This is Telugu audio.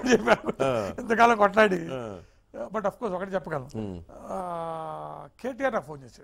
చెప్పాను ఇంతకాలం కొట్లాడి బట్ అఫ్ కోర్స్ ఒకటి చెప్పగలను కేటీఆర్ నాకు ఫోన్ చేశాడు